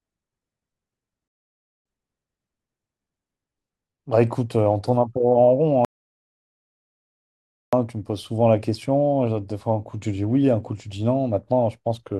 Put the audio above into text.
Bah écoute, euh, on tourne un peu en rond, hein. Tu me poses souvent la question. Euh, Des fois, un coup, tu dis oui, un coup, tu dis non. Maintenant, je pense